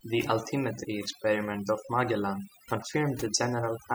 The altimetry experiment of "Magellan" confirmed the general